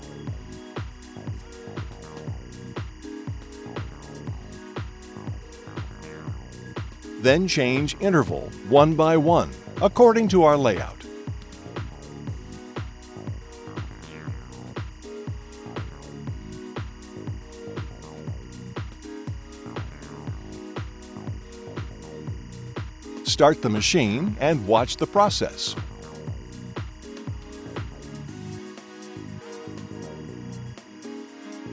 then change interval one by one according to our layout. Start the machine and watch the process.